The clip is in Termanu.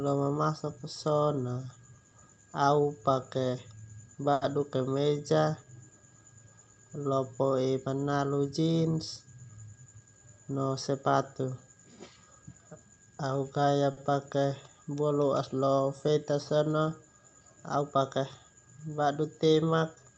lo mamasok so na au pake badu kameja, lopo ei manalu jeans no sepatu. Au gaya pake bualoas lo feta so na au pake badu temak,